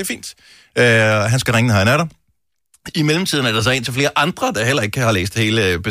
er fint. Øh, han skal ringe, når han er der. I mellemtiden er der så en til flere andre, der heller ikke har læst hele øh,